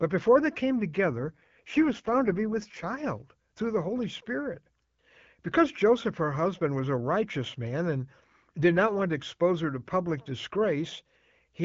but before they came together, she was found to be with child through the Holy Spirit. Because Joseph, her husband, was a righteous man and did not want to expose her to public disgrace, he